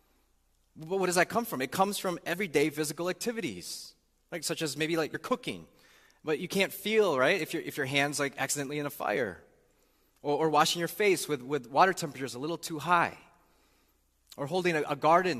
But what does that come from? It comes from everyday physical activities, like such as maybe like your cooking, but you can't feel, right? If, if your hand's like accidentally in a fire, or, or washing your face with, with water temperatures a little too high, or holding a, a garden